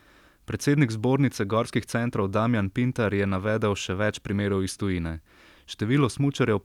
Predsednik zbornice gorskih centrov Damjan Pintar je navedel še več primerov iz tujine: 'Število smučarjev